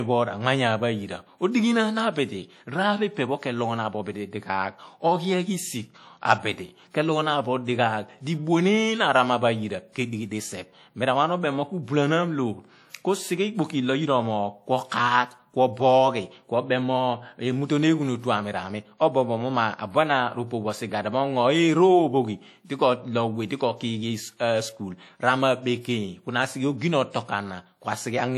pho r'amaayaan pho ayira odighi naa abidi r'aar pho ipe pho kelogho naan bo bidi dighaagh, oghi a risigh abidi, keloghonaan bo dighaagh di ibueneen iniin arama pho ayira kedighi diseph. Mirawaghan obem mo kubulanaan loor kusighe ikpoki lọ yira omoogh kuo kaagh, kuo booghi, kuo beem mo emukuon eghunotu ami rami obo obo mu mo abuen ropoogh bo sighada pho ongo eepho ghi di ko loogh we di ko kiighi ra ma aḇeekẹypho ku na asighe oghina otokah na bin na asighe ango